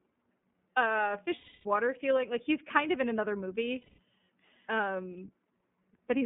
uh, fish water feeling. Like he's kind of in another movie. Um, but he's